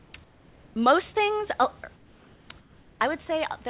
most things, uh, I would say